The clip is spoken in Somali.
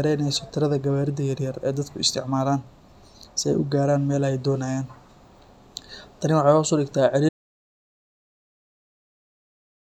yaraanayso tirada gawaarida yaryar ee dadku isticmaalaan si ay u gaaraan meelaha ay doonayaan. Tani waxay hoos u dhigtaa